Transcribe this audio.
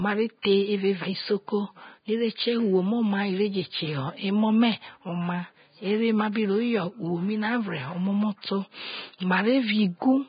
ma re the evao evao evao isokono ire kie mu owho. a ire je kieho emo me oma ere ma bi ro yo uwo mi na vre omomoto kpe igu vi